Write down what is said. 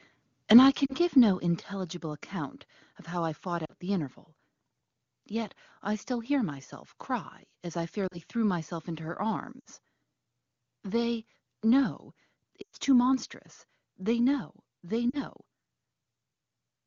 and I can give no intelligible account of how I fought out the interval. Yet I still hear myself cry as I fairly threw myself into her arms. They know. It's too monstrous. They know. They know.